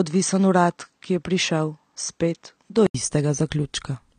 neodvisen urad, ki je prišel, spet, do istega zaključka.